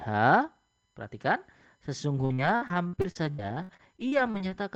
perhatikan sesungguhnya hampir saja ia menyatakan